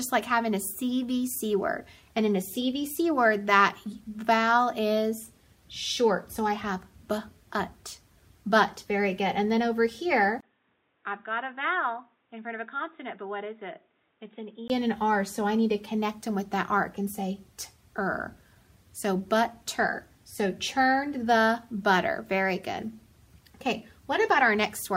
just like having a CVC word. And in a CVC word, that vowel is short. So I have but, but, very good. And then over here, I've got a vowel in front of a consonant, but what is it? It's an E and an R, so I need to connect them with that arc and say t-er. So butter. So churned the butter. Very good. Okay, what about our next